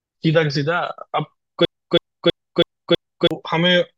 सीधा सीधा अब कोई तो हमें